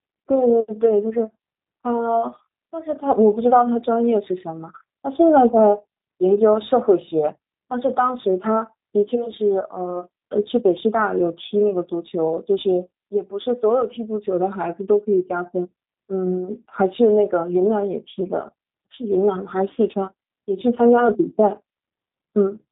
对对对，就是他，但是他我不知道他专业是什么，他现在在研究社会学，但是当时他的确是呃呃去北师大有踢那个足球，就是也不是所有踢足球的孩子都可以加分，嗯，还去那个云南也踢了，是云南吗还是四川也去参加了比赛，嗯。